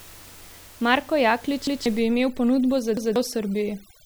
Marko Jaklič naj bi imel ponudbo za delo v Srbiji.